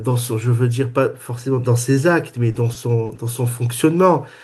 dans son, je veux dire pas forcément dans ses actes, mais dans son, dans son fonctionnement,